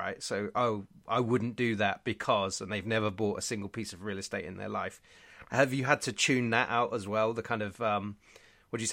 right? So, oh, I wouldn't do that because, and they've never bought a single piece of real estate in their life. Have you had to tune that out as well? The kind of um, what do you